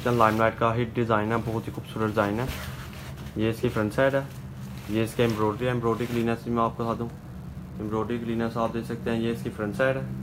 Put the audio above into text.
हैं लाइमलाइट का ही डिज़ाइन है बहुत ही खूबसूरत डिज़ाइन है ये इसकी फ्रंट साइड है ये इसका एम्ब्रॉयडरी है एम्ब्रॉयडरी क्लीनर्स भी मैं आपको बता दूँ एम्ब्रॉयडरी क्लीनर्स आप देख सकते हैं ये इसकी फ्रंट साइड है